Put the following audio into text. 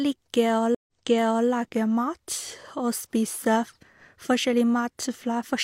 liker å lage mat og spise f forskjellig mat fra